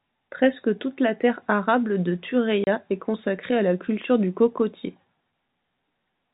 Presque toute la terre arable de Tureia est consacrée à la culture du cocotier.